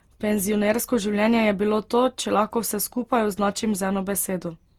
Penzionersko življenje je bilo to, če lahko vse skupaj označim z eno besedo.